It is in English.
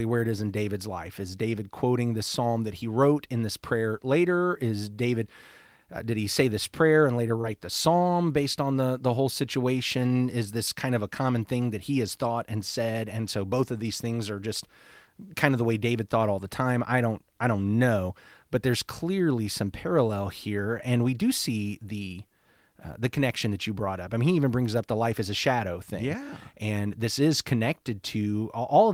where it is in David's life. Is David quoting the psalm that he wrote in this prayer later? Is David uh, did he say this prayer and later write the psalm based on the the whole situation? Is this kind of a common thing that he has thought and said? And so both of these things are just kind of the way David thought all the time. I don't I don't know but there's clearly some parallel here, and we do see the uh, the connection that you brought up. I mean, he even brings up the life as a shadow thing. Yeah, and this is connected to all of